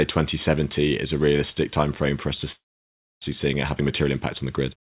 2070 is a realistic timeframe for us to actually seeing it having material impact on the grid.